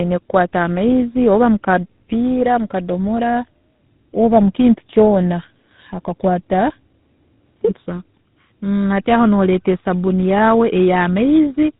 oyine kukwaata amaizi oba mukapiira, mukadomola oba mukintu kyoona, okakwaata, hati aho noreeta sabuuni yaawe ey'amaizi